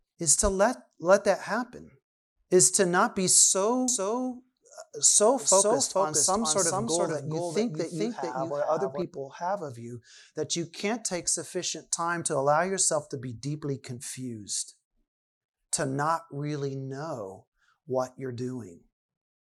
is to let let that happen is to not be so uh, so focused on some sort of goal that you think that you have or other people have of you that you can't take sufficient time to allow yourself to be deeply confused to not really know what you're doing